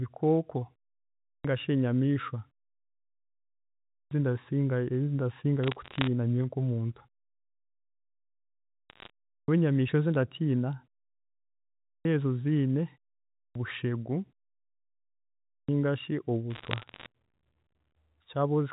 ebikooko ninga shi enyamiishwa ezi ndasingayo kutiina nyowe nk'omuntu. Nyowe enyamiishwa ezindatiina nezo eziine obushegu ninga shi obutwa, kyabaho